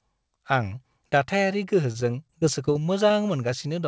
आं दाथायारि गोहोजों गोसोखौ मोजां मोनगासिनो